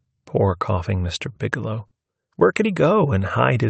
Poor coughing Mr. Bigelow. Where could he go and hide his